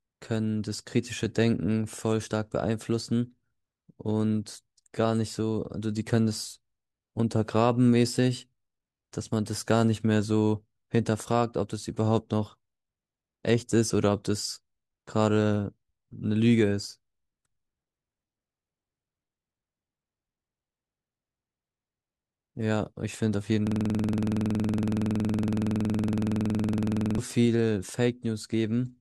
können das kritische Denken voll stark beeinflussen und gar nicht so, also die können es untergraben mäßig dass man das gar nicht mehr so hinterfragt, ob das überhaupt noch echt ist oder ob das gerade eine Lüge ist. Ja, ich finde auf jeden viel Fake News geben,